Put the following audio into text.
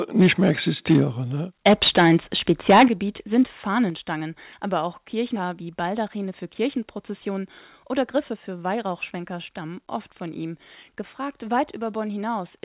nicht mehr existieren. Ne? Epsteins Spezialgebiet sind Fahnenstangen, aber auch Kircheninventar wie Baldachine für Kirchenprozessionen oder Griffe für Weihrauchschwenker stammen oft von ihm. Gefragt weit über Bonn hinaus